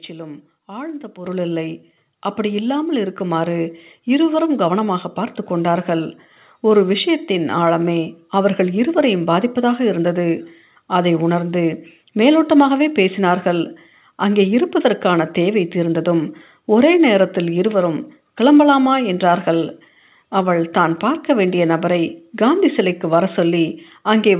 பேச்சிலும் ஆழ்ந்த பொருளில்லை அப்படி இல்லாமல் இருக்குமாறு இருவரும் கவனமாக பார்த்து கொண்டார்கள் ஒரு விஷயத்தின் ஆழமே அவர்கள் இருவரையும் பாதிப்பதாக இருந்தது அதை உணர்ந்து மேலோட்டமாகவே பேசினார்கள் அங்கே இருப்பதற்கான தேவை தீர்ந்ததும் ஒரே நேரத்தில் இருவரும் கிளம்பலாமா என்றார்கள் அவள் தான் பார்க்க வேண்டிய நபரை காந்தி சிலைக்கு வர சொல்லி அங்கே